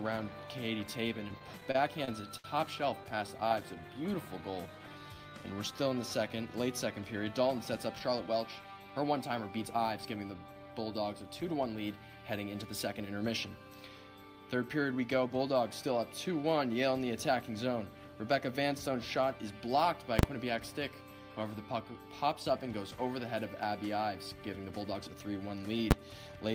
around Katie Tabin and backhands a top shelf past Ives. A beautiful goal. And we're still in the second, late second period. Dalton sets up Charlotte Welch. Her one timer beats Ives, giving the Bulldogs a 2 1 lead heading into the second intermission. Third period we go. Bulldogs still up 2 1, Yale in the attacking zone. Rebecca Vanstone's shot is blocked by Quinnipiac Stick, However, the puck pops up and goes over the head of Abby Ives, giving the Bulldogs a 3 1 lead. Late